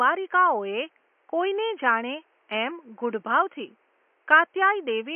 કુમારિકાઓએ, કોઈને જાણે, એમ, ગુઢભાવથી, કાત્યાય દેવીનું